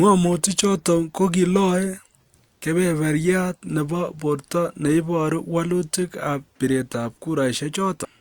Kipng'omutik choton kogiloe "kebeberiat" nebo borto ne iboru wolutik ab biret ab kuraishechoton.